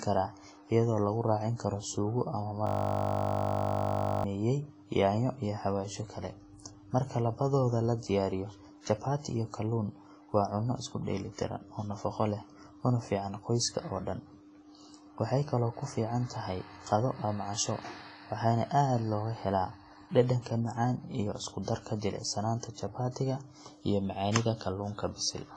tahay marka la raaciyo maraq diiran ama suugo. Waa in la hubiyaa in digaagga uu si fiican u bislaaday si looga hortago dhibaato caafimaad. Waxaana muhiim ah in la cuno si edban oo nadiif ah iyadoo la adeegsado fargeeto ama gacmo la dhaqay. Digaagga waxaa laga helaa borotiin sare oo jirka dhisa tamarna siiya waxaana faa'iido weyn u leh carruurta, dadka weyn iyo xitaa waayeelka. Cunista digaagga waa xilli kasta mid ku habboon waxaana lagu raaxeystaa xafladaha, cashooyinka iyo munaasabado gaar ah taas oo ka dhigta cunto si weyn loo jecel